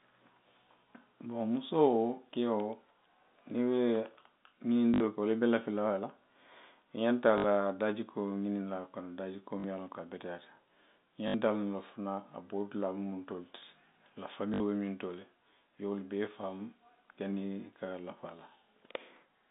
Boŋ musoo, keo niŋ i be ňinindiroo ke la, i be lafi la a la, i ňanta a la daajikoo ňiniŋ na le kuwa, daajikoo miŋ ye a loŋ ko a beteyaata. I ňanta a loŋ na le fanaŋ a boo dulaa mu muntoo le ti. A la famio be mintoo le. I ye wolu bee fahamu, janniŋ i ka lafi a la